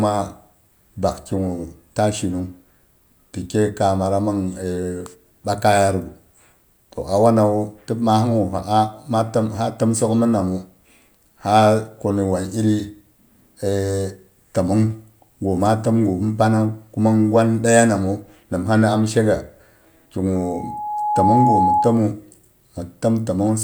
kama bak kigu ta shinunghu ti kye kamada mang hin ɓakaiyaddu to a wanawu ti maahgu a ma tim sok mi namu ha kuni wan iri timmong gu ma timmu phi pana gwani ɗiɗai namu nimha ni am shega ki gu, tammong gu mhi tammu mi tam tammong